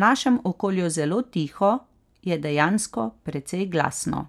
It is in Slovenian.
našem okolju zelo tiho, je dejansko precej glasno.